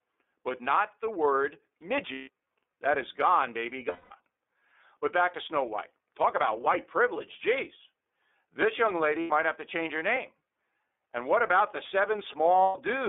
but not the word midget. That is gone, baby, gone. But back to Snow White. Talk about white privilege, geez. This young lady might have to change her name. And what about the seven small